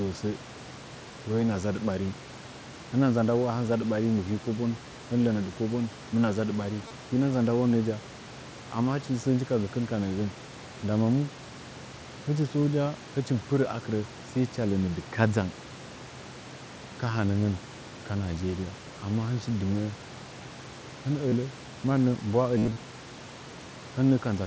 lɨwo sɚ wai na zadɨ ɓarin hɨna nza nda w amɨ vi kobon na zaddɨ bɚrin amma hɨch sɚ nji ka gɚkɨh nɚɚgɚn ndama mu hɨchi tsu ja hɨchi pɨrɚ akɨrɚ sai cha lɚnɚ dɨ kadzang ka hanɚngɚn ka nigeria amma hɨn mi shi dɨmɚɚ hɨn mɨ ɚlɚ mannɚ ba’wa ɚlin hinɚ ka nzaki